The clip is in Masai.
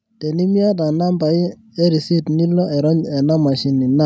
tenimiata nambai e risit nilo airony ena mashini na